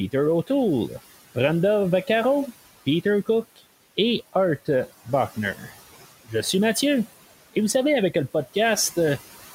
Peter O'Toole, Brenda Vaccaro, Peter Cook et Art Buckner. Je suis Mathieu, et vous savez, avec le podcast,